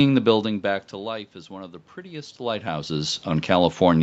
the building back to life as one of the prettiest lighthouses on California's